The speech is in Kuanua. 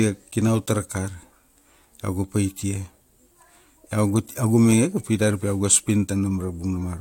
kinau tara kar. Iau ga paitia. iau ga iau ga mainge pi dari ba iau ga spin tanam ra bung na marum.